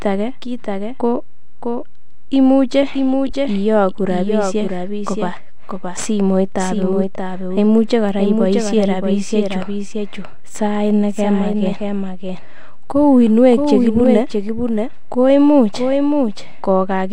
kit age ko imuche iyogu rabishek kobwa simoit ab eut, ago imuche kora iboisien rabisheju sait nekemagen. Ko uiynwek che kibune koimuch